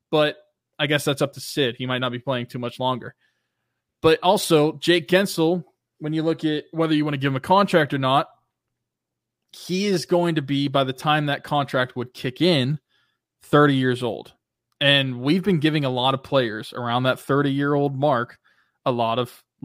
But I guess that's up to Sid. He might not be playing too much longer. But also, Jake Guentzel, when you look at whether you want to give him a contract or not, he is going to be, by the time that contract would kick in, 30 years old. And we've been giving a lot of players around that 30 year old mark a lot of